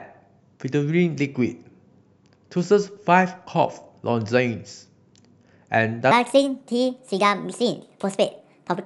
Phenylephrine Liquid Tussils five Cough Lozenges and Dalacin T Clindamycin Phosphate